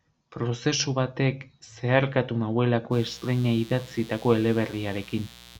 Prozesu batek zeharkatu nauelako estreina idatzitako eleberriarekin.